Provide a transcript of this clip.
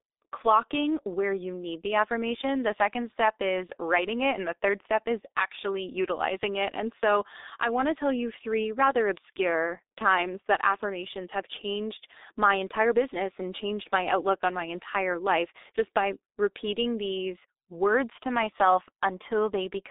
clocking where you need the affirmation. The second step is writing it. And the third step is actually utilizing it. And so I want to tell you three rather obscure times that affirmations have changed my entire business and changed my outlook on my entire life just by repeating these words to myself until they